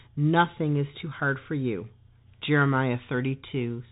Nothing is too hard for you. Jeremiah 32